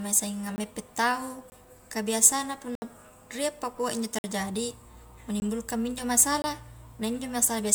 mai sanging ampeppe tau. ka biasana punna rie pakua injo terjadi menimbulkanmi injo masalah, nah injo masalah